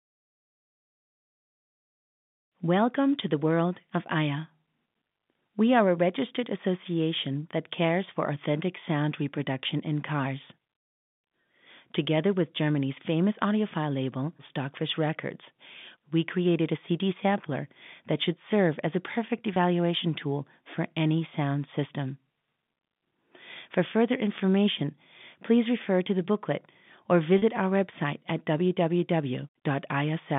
Welcome to the world of Aya. We are a registered association that cares for authentic sound reproduction in cars. Together with Germany's famous audiophile label, Stockfisch Records, we created a CD sampler that should serve as a perfect evaluation tool for any sound system. For further information, please refer to the booklet or visit our website at www.iasound.org.